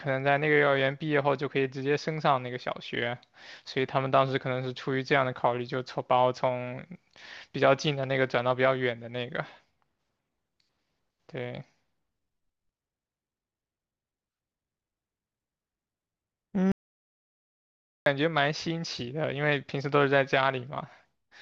可能在那个幼儿园毕业后就可以直接升上那个小学，所以他们当时可能是出于这样的考虑，就从把我从比较近的那个转到比较远的那个，对。嗯，感觉蛮新奇的，因为平时都是在家里嘛，